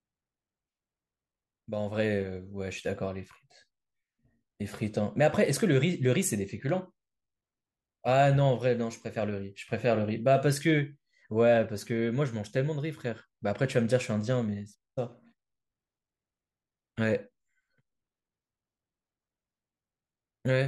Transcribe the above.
Bah, en vrai, euh, ouais, je suis d'accord, les frites. Les frites, hein. Mais après, est-ce que le riz, le riz, c'est des féculents? Ah non, en vrai, non, je préfère le riz. Je préfère le riz. Bah parce que, ouais, parce que moi, je mange tellement de riz, frère. Bah après, tu vas me dire, je suis indien, mais c'est pas ça. Ouais, ouais.